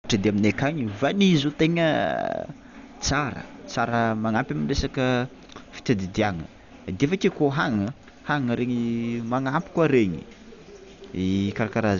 Aminay akagny vanille zao tegna tsara tsara magnampy am'resaka fitadidiagna de avy akeo koa hagnana hagnana regny magnampy koa regny, i karakaraha